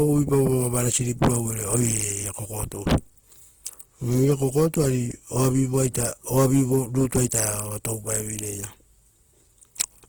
uvuipau voava marasin purau vere oira iva eira kokotu. Eira kokotu ovivu aita oavi vu rutua ita eva ova toupee veira eira.